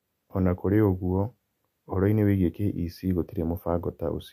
O na kũrĩ ũguo, ũhoro-inĩ wĩgiĩ KEC gũtirĩ mũbango ta